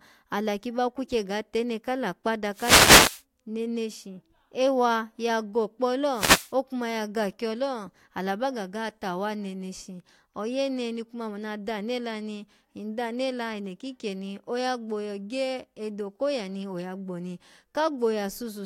ala kyi ba kwikye ga tene kala kpada kala neshi ewa ya gokpo lo, okuma ya gakyo lo ala ba gaga tawa neneshi oyene ni kuma mona danela ni, ndanda enokikyeni ya gboya ogye edo koya noya gbo ni, ka gboya sususu